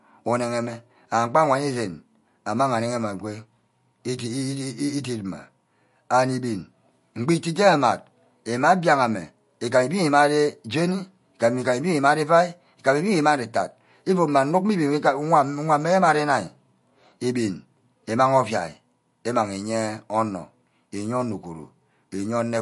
uneggeme agba gani sen uwan sen amang mme anege-me ago idit mma and ebin egbi ije amat, emat mbi aghame, igam ebin wor emat jeni, igama ebin emat ivai, igam ebin emat etat, ivun mma inuck mma ebin mma mme ibari enine, ebin imang ovia, imang iye onor, iye onor uguru, iye onor